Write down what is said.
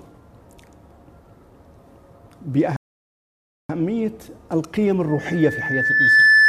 باهميه القيم الروحيه في حياه الانسان